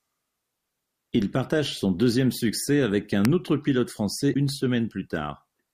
Il partage son deuxième succès avec un autre pilote français une semaine plus tard.